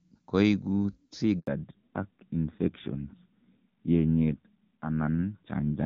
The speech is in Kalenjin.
koiku triggered ak infection, yenyet anan chanchanet